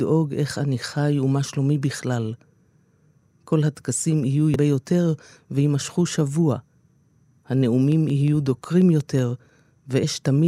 לדאוג איך אני חי ומה שלומי בכלל. כל הטקסים יהיו הרבה יותר ויימשכו שבוע. הנאומים יהיו דוקרים יותר, ואש תמיד